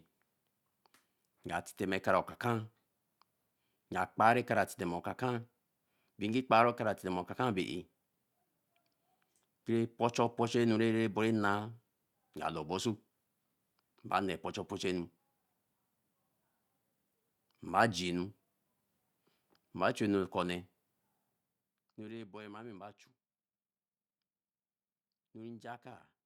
nka titen okara paparan. ka kpari okara titen okakan. gbin ti kparan okara titen okakan. bae eh. tore pocho Pocho anu ra nah nga loo obo so. mba na pocho pocho anu. Mba jie anu. mba chu anu okone. anu ra bo ani mba chu. rein jakar.